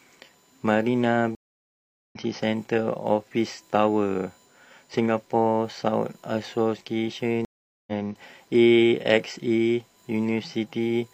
Marina Centre Office Tower Singapore Scout Association and A X A University